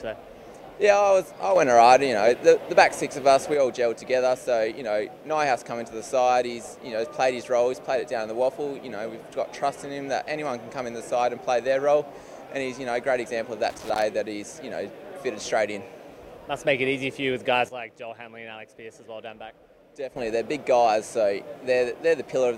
today? Yeah, I was. I went alright. You know, the, the back six of us, we all gelled together. So you know, Nyhuis coming to the side. He's you know played his role. He's played it down in the waffle. You know, we've got trust in him that anyone can come in the side and play their role. And he's you know a great example of that today. That he's you know fitted straight in. Must make it easy for you with guys like Joel Hamling and Alex Pearce as well down back. Definitely, they're big guys, so they're they're the pillar of